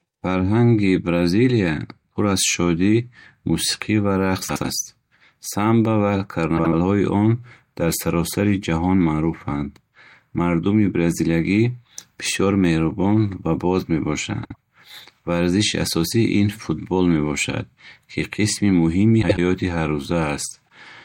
Фарҳанги Бразилия пур аз шодӣ, мусиқӣ ва рақс аст. Самба ва карнавалҳои он дар саросари ҷаҳон маъруфанд. Мардуми бразилиягӣ бисёр меҳрубон ва боз мебошанд. Варзиши асосӣ ин футбол мебошад, ки қисми муҳими ҳаёти ҳаррӯза аст.